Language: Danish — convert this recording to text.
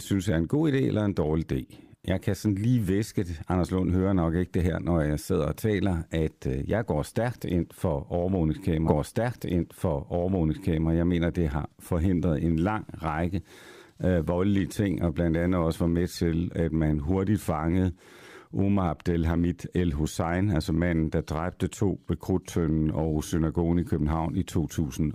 synes er en god idé eller en dårlig idé. Jeg kan sådan lige væske, Anders Lund hører nok ikke det her, når jeg sidder og taler, at øh, jeg går stærkt ind for overvågningskamera. Jeg mener, det har forhindret en lang række øh, voldelige ting, og blandt andet også var med til, at man hurtigt fangede Omar Abdelhamid El Hussein, altså manden, der dræbte to ved og synagogen i København i 2015.